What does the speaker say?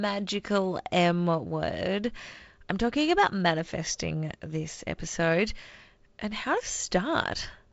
magical M word. I'm talking about manifesting this episode and how to start.